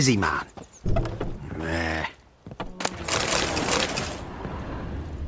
busy man.